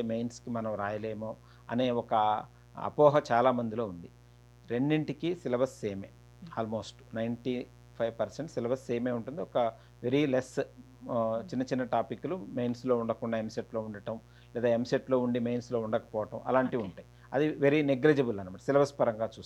మెయిన్స్కి మనం రాయలేమో అనే ఒక అపోహ చాలామందిలో ఉంది రెండింటికి సిలబస్ సేమే almost ninety five percent syllabus సేమే ఉంటుంది ఒక వెరీ లెస్ చిన్న చిన్న టాపిక్లు మెయిన్స్లో ఉండకుండా ఎంసెట్లో ఉండటం లేదా ఎంసెట్లో ఉండి మెయిన్స్లో ఉండకపోవటం అలాంటివి ఉంటాయి అది వెరీ నెగ్లెజిబుల్ అనమాట సిలబస్ పరంగా